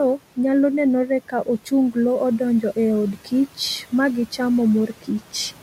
nyalo nenore ka ochunglo odonjo e od kich magichamo mor kich.